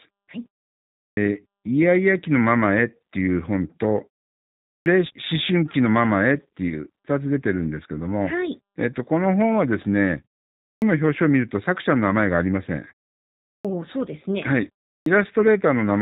す。はい。えー、イヤイヤ期のママへっていう本と、プレイ思春期のママへっていう2つ出てるんですけども、はい。えっ、と、この本はですね、本の表紙を見ると作者の名前がありません。おお、そうですね。はい。イラストレーターの名